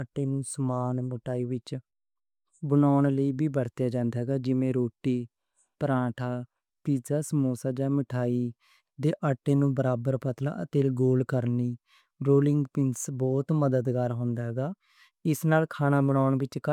آٹے نوں برابر موٹائی وچ بناؤن لئی وی ورتیا جاندا ہے، جیویں روٹی، پراٹھا، پیزا، سموسہ جاں مٹھائی۔ آٹے نوں گول اتے برابر پتلا کرنے لئی رولنگ پن بہت ہی مددگار ہوندا ہے۔ اس نال کھانا بناؤن وچ